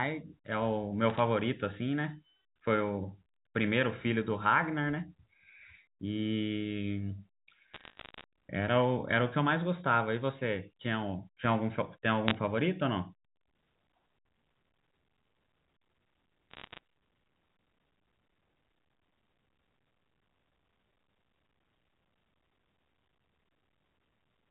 é o meu favorito, assim, né? Foi o primeiro filho do Ragnar, né? E era o, era o que eu mais gostava. E você, tinha, um- tinha algum, fa- tem algum favorito ou não?